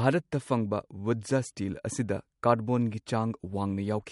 ꯚꯥꯔꯠꯇ ꯐꯪꯕ ꯋꯨꯠꯖ ꯁ꯭ꯇꯤꯜ ꯑꯁꯤꯗ ꯀꯥꯔꯕꯣꯟꯒꯤ ꯆꯥꯡ ꯋꯥꯡꯅ ꯌꯥꯎꯈꯤ꯫